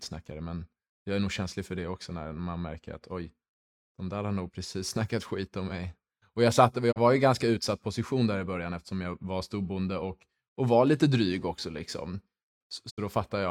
skitsnackare, men jag är nog känslig för det också när man märker att oj, de där har nog precis snackat skit om mig. Och jag, satt, jag var i ganska utsatt position där i början eftersom jag var storbonde och, och var lite dryg också. liksom. Så, då fattar